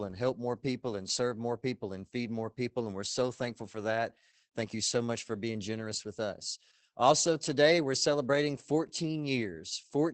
and help more people and serve more people and feed more people. And we're so thankful for that. Thank you so much for being generous with us. Also, today we're celebrating 14 years,